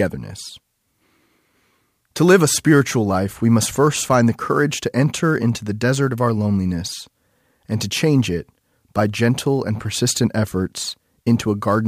Togetherness. To live a spiritual life, we must first find the courage to enter into the desert of our loneliness and to change it by gentle and persistent efforts into a garden